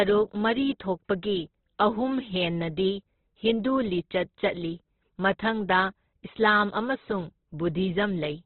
ꯁꯔꯨꯛ ꯃꯔꯤ ꯊꯣꯛꯄꯒꯤ ꯑꯍꯨꯝ ꯍꯦꯟꯅꯗꯤ ꯍꯤꯟꯗꯨ ꯂꯤꯆꯠ ꯆꯠꯂꯤ, ꯃꯊꯪꯗ ꯏꯁ꯭ꯂꯥꯝ ꯑꯃꯁꯨꯡ ꯕꯨꯙꯤꯖꯝ ꯂꯩ꯫